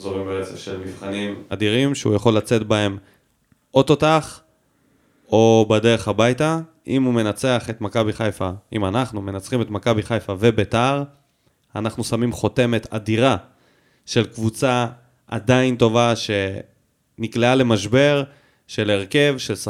מחזורים ברצף של מבחנים אדירים, שהוא יכול לצאת בהם או תותח או בדרך הביתה. אם הוא מנצח את מכבי חיפה, אם אנחנו מנצחים את מכבי חיפה וביתר, אנחנו שמים חותמת אדירה של קבוצה עדיין טובה שנקלעה למשבר, של הרכב, של